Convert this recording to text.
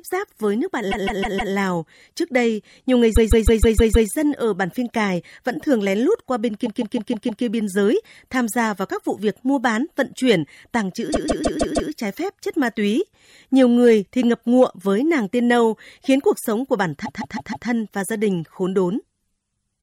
giáp với nước bạn Lào. Trước đây, nhiều người dân ở bản Phiên Cài vẫn thường lén lút qua bên kia biên giới, tham gia vào các vụ việc mua bán, vận chuyển, tàng trữ trái phép chất ma túy. Nhiều người thì ngập ngụa với nàng tiên nâu, khiến cuộc sống của bản thân và gia đình khốn đốn.